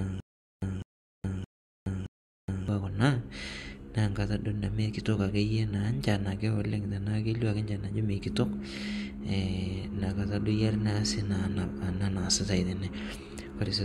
naiwua kuna naa nkaata doo nemekitook ake iyee nchaan ake oleng tana keileo ake nchaan ajoo mee nkitook. Eeh naa nkaata anaari doo neasi enia naasitai tene. Kore sii